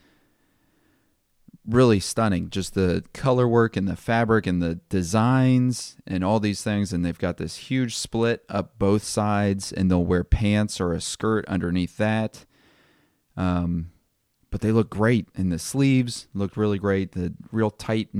really stunning. Just the color work and the fabric and the designs and all these things. And they've got this huge split up both sides, and they'll wear pants or a skirt underneath that. Um, but they look great, and the sleeves look really great. The real tight